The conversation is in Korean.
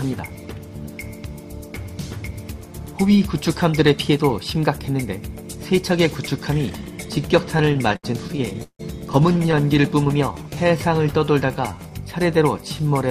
호위 구축함들의 피해도 심각했는데 세 척의 구축함이 직격탄을 맞은 후에 검은 연기를 뿜으며 해상을 떠돌다가 차례대로 침몰해버립니다.